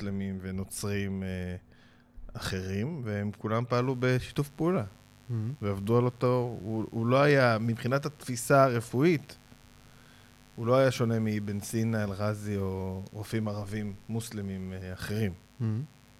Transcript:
מוסלמים ונוצרים uh, אחרים, והם כולם פעלו בשיתוף פעולה. Mm-hmm. ועבדו על אותו, הוא, הוא לא היה, מבחינת התפיסה הרפואית, הוא לא היה שונה מאבן סינא, אל רזי או רופאים ערבים מוסלמים אחרים. Mm-hmm.